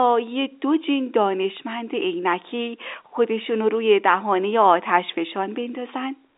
تا یه دو جین دانشمند عینکی خودشون رو روی دهانه آتشفشان فشان بندازن